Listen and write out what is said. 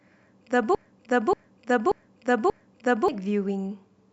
the book viewing